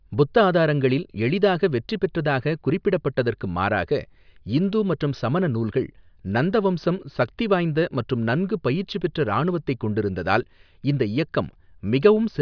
புத்த ஆதாரங்களில், எளிதாக வெற்றி பெற்றதாகக் குறிப்பிடப்பட்டதற்கு மாறாக, இந்து மற்றும் சமண நூல்கள் நந்த வம்சம் சக்திவாய்ந்த மற்றும் நன்கு பயிற்சி பெற்ற இராணுவத்தைக் கொண்டிருந்ததால் இந்த இயக்கம் மிகவும்